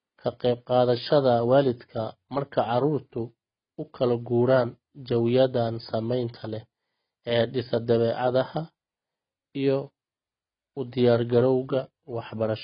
ka qayb qaadashada waalidka marka caruurtu u kala guuraan jawiyadan saamaynta leh ee dhisa dabeecadaha iyo u diyaargarowga waxbarashada: